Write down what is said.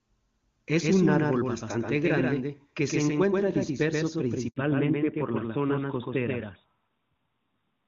Es un árbol bastante grande que se encuentra disperso principalmente por las zonas costeras.